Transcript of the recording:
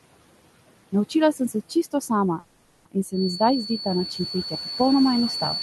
Naučila sem se čisto sama in se mi zdaj zdi ta način petja popolnoma enostaven.